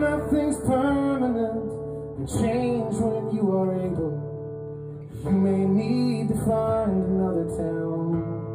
nothing's permanent And change when you are able You may need to find another town